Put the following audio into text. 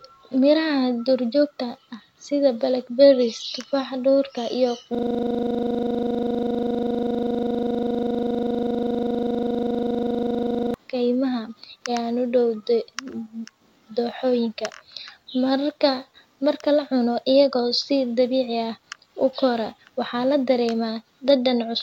Miraha duurjoogta ah sida blackberries, tufaaxa duurka, iyo kaymaha ah ee u dhow dooxooyinka. Marka la cuno iyaga oo si dabiici ah u koraya, waxaa la dareemaa dhadhan